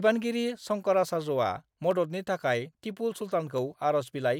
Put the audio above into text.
बिबानगिरि शंकराचार्यआ मददनि थाखाय टिपु सुल्तानखौ आरज बिलाइ